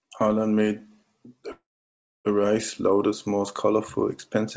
Harlan made the Reich's loudest, most colorful and expensive